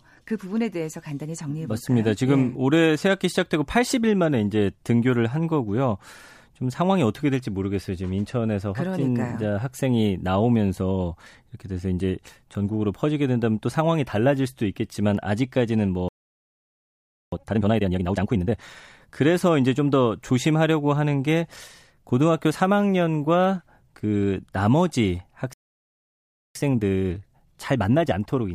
그 부분에 대해서 간단히 정리해 볼까요? 맞습니다. 지금 네. 올해 새학기 시작되고 80일 만에 이제 등교를 한 거고요. 좀 상황이 어떻게 될지 모르겠어요. 지금 인천에서 그러니까요. 학생이 나오면서 이렇게 돼서 이제 전국으로 퍼지게 된다면 또 상황이 달라질 수도 있겠지만 아직까지는 뭐 다른 변화에 대한 이야기는 나오지 않고 있는데 그래서 이제 좀 더 조심하려고 하는 게 고등학교 3학년과 그 나머지 학생들 잘 만나지 않도록